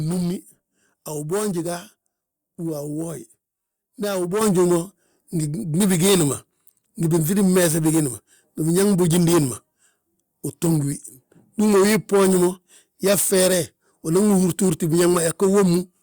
nnúmni, a wu bboonji ga, uwa wooyi. Nda a wu bboonju wi mo, ngi gbii bigiindi ma ngi binŧidi mmeese bigiindi ma, ngi biñaŋ boji diin ma, uto ngi wi. Ndu ugí mo wii bboonji mo, yaa bfeere, unan wi húrti húrti biñaŋ ma, welgo wommu